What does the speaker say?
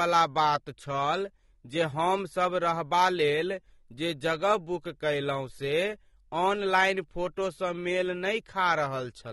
बात छल जे, हमसभ रहबालेल जे जगह बुक कयलहुँ से ऑनलाइन फोटोसँ मेल नहि खा रहल